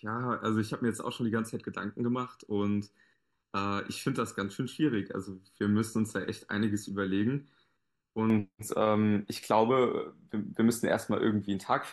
ja, also ich habe mir jetzt auch schon die ganze Zeit Gedanken gemacht und äh, ich finde das ganz schön schwierig. Also wir müssen uns da echt einiges überlegen und ähm, ich glaube, wir, wir müssen erstmal irgendwie einen Tag